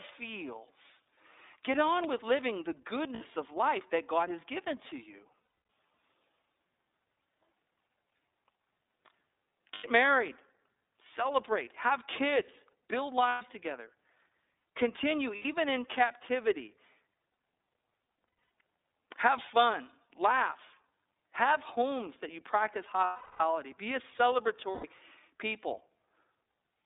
feels. Get on with living the goodness of life that God has given to you. Get married, celebrate, have kids, build lives together. Continue even in captivity. Have fun, laugh, have homes that you practice hospitality, be a celebratory people